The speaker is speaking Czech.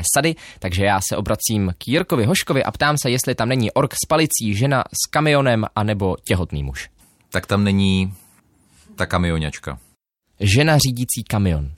sady, takže já se obracím k Jirkovi Hoškovi a ptám se, jestli tam není ork s palicí, žena s kamionem anebo těhotný muž. Tak tam není ta kamionačka. Žena řídící kamion.